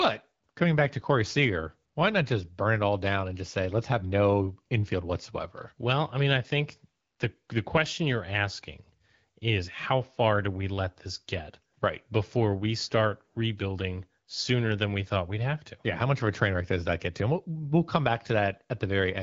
But coming back to Corey Seager, why not just burn it all down and just say, let's have no infield whatsoever? Well, I mean, I think the the question you're asking is how far do we let this get? Right. Before we start rebuilding sooner than we thought we'd have to. Yeah. How much of a train wreck does that get to? And we'll, we'll come back to that at the very